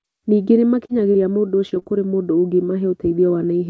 Ningĩ nĩ makinyagĩria mũndũ ũcio kũrĩ mũndũ ũngĩmahe ũteithio wa naihenya.